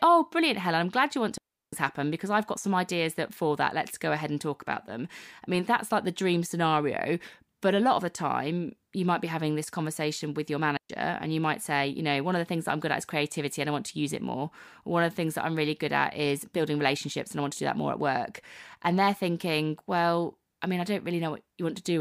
Oh, brilliant, Helen, I'm glad you want to happen because I've got some ideas that for that, let's go ahead and talk about them. I mean, that's like the dream scenario. But a lot of the time, you might be having this conversation with your manager and you might say, you know, one of the things that I'm good at is creativity and I want to use it more. One of the things that I'm really good at is building relationships and I want to do that more at work. And they're thinking, well, I mean, I don't really know what you want to do